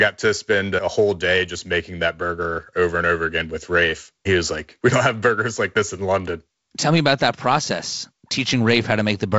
got to spend a whole day just making that burger over and over again with Ralph. He was like, "We don't have burgers like this in London." Tell me about that process teaching Ralph how to make the